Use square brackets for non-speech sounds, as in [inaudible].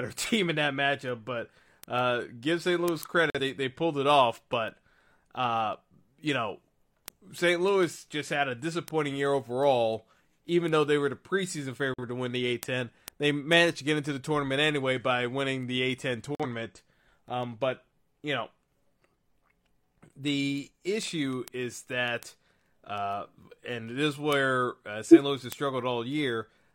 [laughs] team in that matchup. But uh, give St. Louis credit; they they pulled it off. But uh, you know, St. Louis just had a disappointing year overall, even though they were the preseason favorite to win the A10 they managed to get into the tournament anyway by winning the A10 tournament. Um, but you know, the issue is that, uh, and this is where uh, St. Louis has struggled all year.